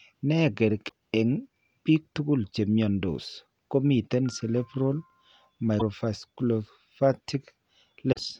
Ne ker eng' biik tugul che mnyandos ko miten cerebral microvasculopathic